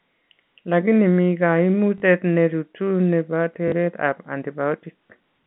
Lakini mii kaimutet nerutuu nebo tereet ab antibiotic